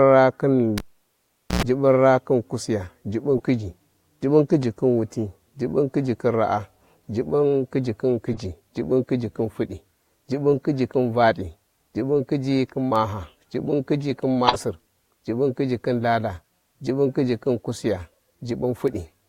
khìn Jubbunraa khin kusiya, Jubbun khiji Jubbunkhiji khin wuti, Jubbenkhiji khin raa Jubbun khiji khin kuiji Jubbun khiji knın fudi Jubbun khiji khin valtthi, Jubbun khijikhin maha Jubbun khiji khin masir Jubbun kuiji khin chatka Jubbun kuiji khin kusiya, Jubbun fudi